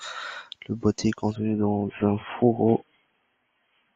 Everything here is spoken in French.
Le boitier est contenu dans un fourreau.